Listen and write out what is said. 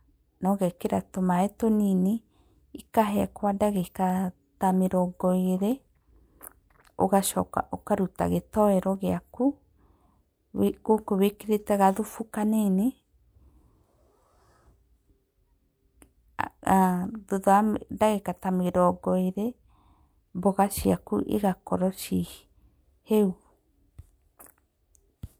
na ũgekĩra tũmaĩ tũnini, ikahĩa kwa ndagĩka ta mĩrongo ĩrĩ, ũgacoka ũkaruta gĩtoero gĩakũ gũkũ wĩkĩrĩte gathubu kanini thutha wa ndagĩka ta mĩrongo ĩrĩ mboga ciaku cigakorwo cirĩ hĩu.